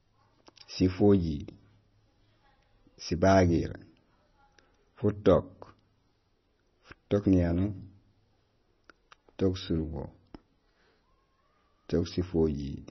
sifojiir, sibagiir, futook, futook niyanuur, futook surubo, futook sifojiir,